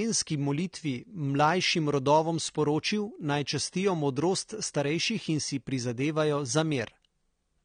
ekumenski molitvi mlajšim rodovom sporočil, naj častijo modrost starejših in si prizadevajo za mir.